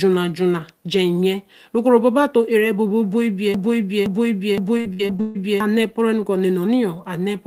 junajuna jer n yen re ke ru baba too e bo ra bo eba ka na eporu nu, koo o nee noo a na